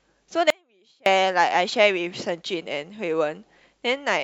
so share like I share with Shen-Jun and Hui-Wen then like